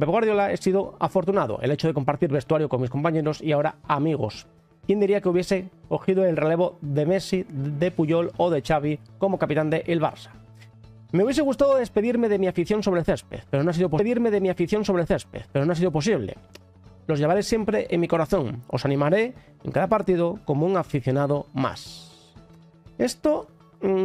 Pep Guardiola he sido afortunado el hecho de compartir vestuario con mis compañeros y ahora amigos. ¿Quién diría que hubiese cogido el relevo de Messi, de Puyol o de Xavi como capitán de el Barça? Me hubiese gustado despedirme de mi afición sobre el césped, pero no ha sido posible. Los llevaré siempre en mi corazón. Os animaré en cada partido como un aficionado más. Esto...